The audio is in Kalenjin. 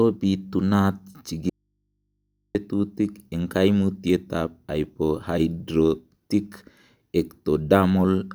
bitunat tekutik en koimutietab hypohidrotic ectodermal